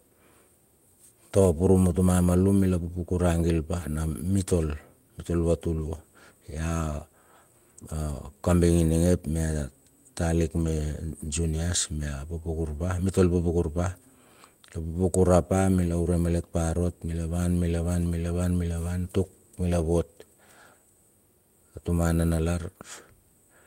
mitol va tulua ia ap kambing ininge ap junias mitol papakur pa mitol pupukar rap pa mila lilikun kuti ai aning me. Dia i kul pa na long na bal na long na bal di mali i lar o bal